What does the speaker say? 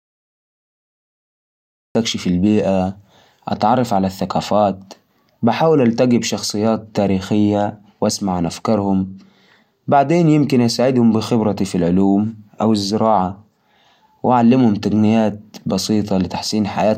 سنة أبدأ أتعلم من الحضارات اللي كانت موجودة وقتها أستغل معرفتي بالعلوم الحديثة عشان أساعدهم في تطوير تقنياتهم زي الزراعة والطب أحاول أكون حكيم وأبني علاقات مع الزعما وأشاركهم أفكار تساعدهم في تحسين حياتهم